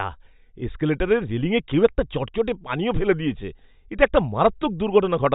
যাঃ, এসকেলেটরের রেলিংয়ে কেউ একটা চটচটে পানীয় ফেলে দিয়েছে। এটা একটা মারাত্মক দুর্ঘটনা